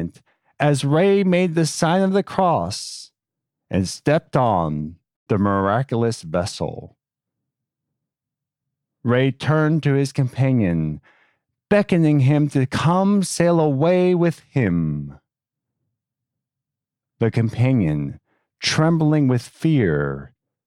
as Ray made the sign of the cross and stepped on the miraculous vessel. Ray turned to his companion, beckoning him to come sail away with him. The companion, trembling with fear,